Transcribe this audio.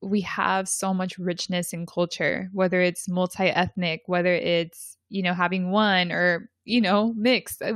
we have so much richness in culture, whether it's multi-ethnic, whether it's, you know, having one or, you know, mixed, uh,